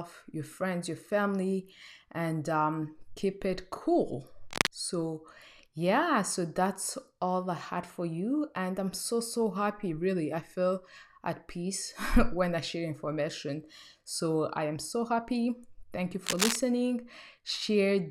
your friends, your family, and um, keep it cool. So, yeah, so that's all I had for you. And I'm so, so happy, really. I feel at peace when I share information. So I am so happy. Thank you for listening. Share